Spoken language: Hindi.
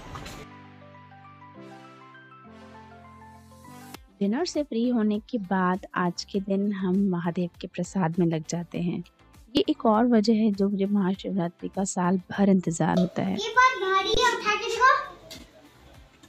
डिनर से फ्री होने के बाद आज के दिन हम महादेव के प्रसाद में लग जाते हैं ये एक और वजह है जो मुझे महाशिवरात्रि का साल भर इंतजार होता है ये बहुत भारी है, उठा